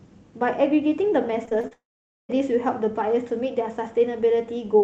by aggregating the masses this will help the buyers to meet their sustainability